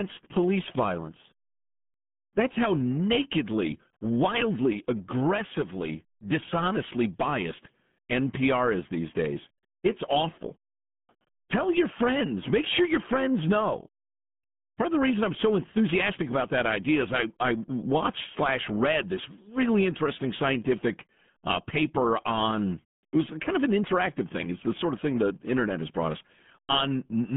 against police violence. That's how nakedly, wildly, aggressively, dishonestly biased NPR is these days. It's awful. Tell your friends, make sure your friends know. Part of the reason I'm so enthusiastic about that idea is I, I watched slash read this really interesting scientific uh, paper on it was kind of an interactive thing. It's the sort of thing the internet has brought us on